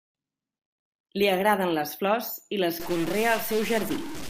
Li agraden les flors i les conrea al seu jardí.